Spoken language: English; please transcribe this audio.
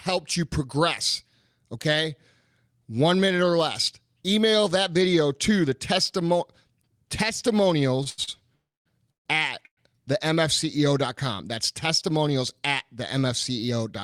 helped you progress. Okay? One minute or less. Email that video to the testimo- testimonials at themfceo.com. That's testimonials at themfceo.com.